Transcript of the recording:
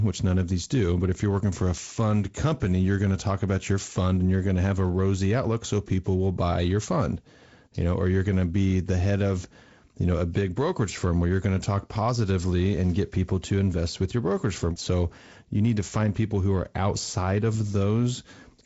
which none of these do, but if you're working for a fund company, you're going to talk about your fund and you're going to have a rosy outlook so people will buy your fund, you know, or you're going to be the head of, you know, a big brokerage firm where you're going to talk positively and get people to invest with your brokerage firm. So you need to find people who are outside of those